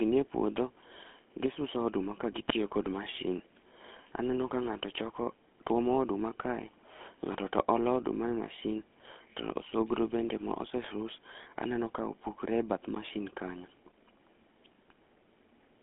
nie puodho gisuso oduma ka gitiyo kod mashin. Aneno ka ng'ato choko, tuomo oduma kae, ng'ato to olo oduma e mashin to osogro be ma ose sus aneno ka opukre e bath mashin kanyo